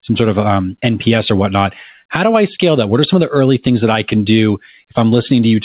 some sort of um, nps or whatnot how do i scale that what are some of the early things that i can do if i'm listening to you